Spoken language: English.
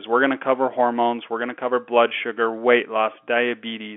We're going to cover hormones, we're going to cover blood sugar, weight loss, diabetes,